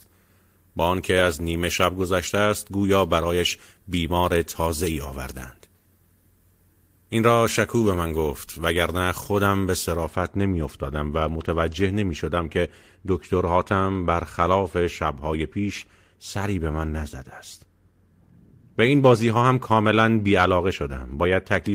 با آنکه از نیمه شب گذشته است گویا برایش بیمار تازه ای آوردند این را شکو به من گفت وگرنه خودم به صرافت نمی افتادم و متوجه نمی شدم که دکتر هاتم برخلاف شبهای پیش سری به من نزده است. به این بازی ها هم کاملا بیعلاقه شدم. باید تکلیفم